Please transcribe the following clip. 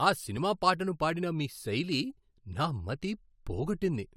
ఆ సినిమా పాటను పాడిన మీ శైలి నా మతి పోగొట్టింది.